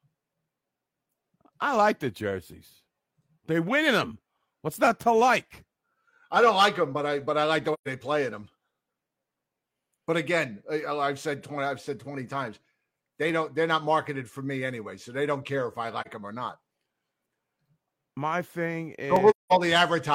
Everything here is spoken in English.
I like the jerseys. They are winning them. What's not to like? I don't like them, but I but I like the they play in them. But again, I, I've said twenty. I've said twenty times. They don't. They're not marketed for me anyway, so they don't care if I like them or not. My thing is, go look all the advertising.